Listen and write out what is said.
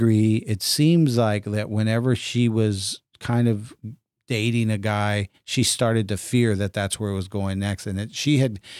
degree, it seems like that whenever she was kind of dating a guy, she started to fear that that's where it was going next. And that she had,